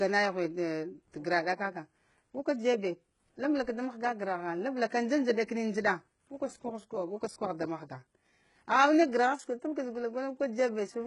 gana yaghwi t'graɗa kaka, gu ka dzebe labla ka da mahga graha labla ka, ndza-ndzəɗa kəni ndzəɗa gha, guka səkwaghwu səkwagha guka səkwaha da mahga, aha wani gragh t'bəga sakwiɗ guleŋ guka dzebe